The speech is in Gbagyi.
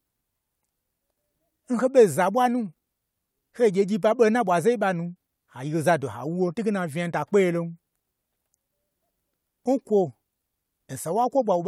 n ho ɓoza ɓwa nu, ho gye gyi ɓa ɓo lon na ɓwaze n ɓanu, ha yi ho zado hawu, n twuge na, unya nuta kpe ye lon, nkwo n san wa kwo ɓwa wo